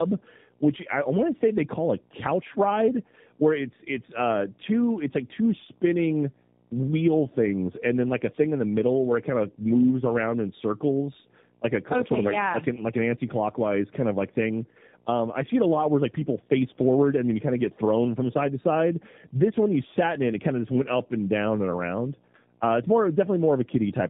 which I want to say they call a couch ride, where it's it's uh two it's like two spinning wheel things, and then like a thing in the middle where it kind of moves around in circles, like a okay, sort of like an, like an anti-clockwise kind of like thing. Um, I see it a lot where it's like people face forward and then you kind of get thrown from side to side. This one you sat in, it kind of just went up and down and around. Uh, it's more definitely more of a kiddie type